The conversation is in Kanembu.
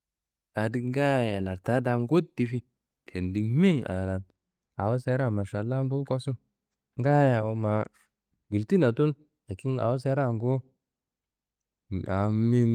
a adi ngaaye lartaá da nguwu difi. Tendi mean a la, awo serea Mašallah nguwu kosu ngaaye awo ma gultina lakin awo serea nguwu, a mean,